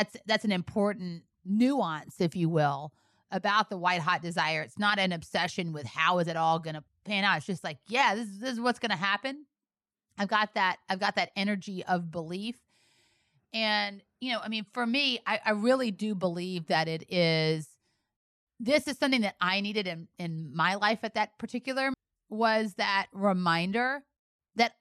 that's that's an important nuance, if you will, about the white hot desire. It's not an obsession with how is it all going to pan out. It's just like, yeah, this is, this is what's going to happen. I've got that. I've got that energy of belief, and you know, I mean, for me, I, I really do believe that it is this is something that I needed in, in my life at that particular was that reminder that